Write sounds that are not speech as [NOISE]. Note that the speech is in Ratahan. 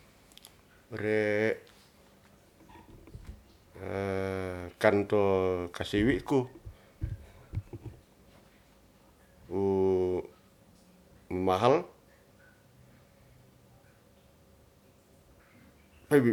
Ore [HESITATION] kanto kasiwi'ku wu mahal, mebi'